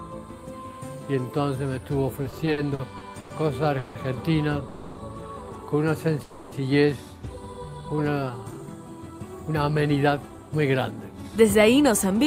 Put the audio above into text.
Y entonces me estuvo ofreciendo cosas argentinas con una sencillez, una, una amenidad muy grande. Desde ahí nos han